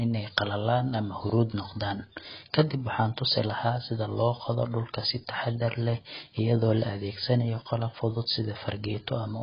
in ay qallalaan ama huruud noqdaan. Kadib waxaan tusi lahaa sida loo qodo dhulka si taxadar leh, iyadoo la adeegsanayo qalab fudud sida fargeeto ama